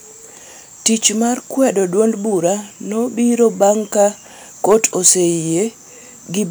Tich mar kwedoa duond bura nobiro bang’ ka Kot oseyie gi